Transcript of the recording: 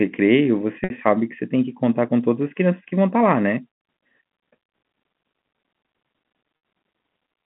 recreio, você sabe que você tem que contar com todas as crianças que vão estar lá, né?